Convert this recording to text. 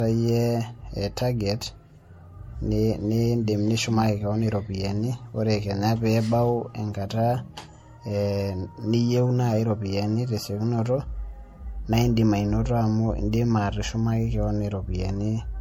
yie target nidim nishumaki keon iropiyiani, ore kenya pebau enkata niyieu nai iropiyiani tesiokinoto, na idim ainoto amu idima atushumaki keon iropiyiani